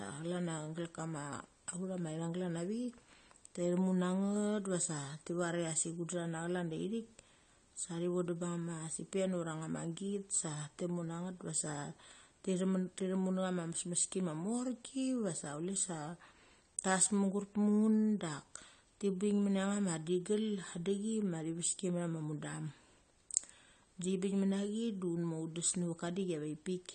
chlan a glan kama de thi themu nanget de va sa thi var cha asik un dathana chlan da ithik. Sa ivongdem ba chama si pen ura chama git sa thi tumu nget de va sa thi tumu nechama mesmeski ma morki va sa chula sa, tes mugurep munun dak tibeng dichi ma thi ves ki metha ma mudum. Da thi beng menechi de ne ve kama dichi avek pik.